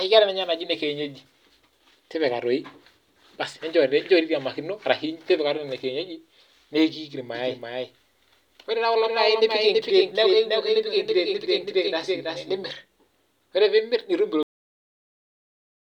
keetae ninye ene kienyeji tipika doi nincho eitiamakino ore kulo mayai nipik enkiret neeku keyieu ake nipik enkiret aasi nimir ore pee emir nitum